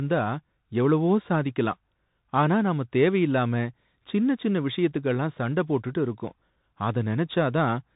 இருந்தா எவ்வளவோ சாதிக்கலாம் ஆனா நாம தேவையில்லாம சின்ன சின்ன விஷயத்துக்கெல்லாம் சண்ட போட்டுட்டு இருக்கோம். அத நெனச்சா தான்